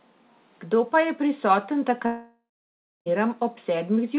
Kdo pa je prisoten takrat, treniram ob sedmih